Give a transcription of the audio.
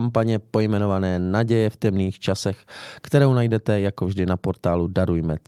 kampaně pojmenované Naděje v temných časech, kterou najdete jako vždy na portálu darujme.cz.